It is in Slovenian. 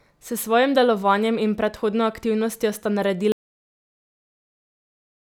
S svojim delovanjem in predhodno aktivnostjo sta naredile